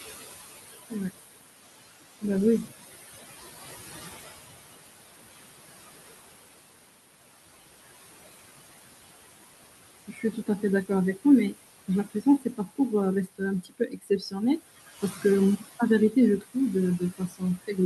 Ouais, bah oui. Je suis tout à fait d'accord avec toi, mais j'ai l'impression que ces parcours euh, restent un petit peu exceptionnels parce que moi, la vérité, je trouve de, de façon très globale,